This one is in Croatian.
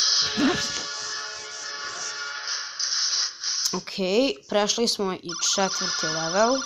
Okej, Ok, prešli smo i četvrti level.